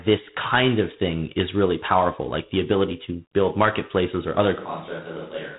this kind of thing is really powerful, like the ability to build marketplaces or other constructs as a player.